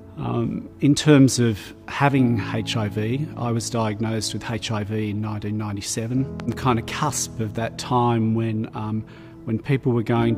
Um, in terms of having HIV, I was diagnosed with HIV in 1997, the kind of cusp of that time when um, when people were going